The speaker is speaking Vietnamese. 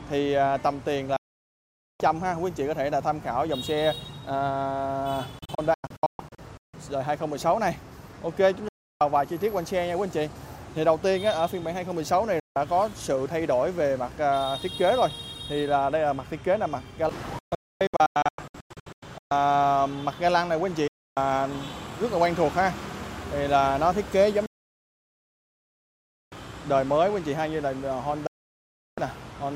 thì à, tầm tiền 700 ha quý anh chị có thể là tham khảo dòng xe à, Honda Accord đời 2016 này ok chúng ta vào vài chi tiết quanh xe nha quý anh chị thì đầu tiên á, ở phiên bản 2016 này đã có sự thay đổi về mặt à, thiết kế rồi thì là đây là mặt thiết kế là mặt ok và à, mặt ga lăng này quý anh chị là rất là quen thuộc ha thì là nó thiết kế giống đời mới của anh chị hay như là à, Honda nè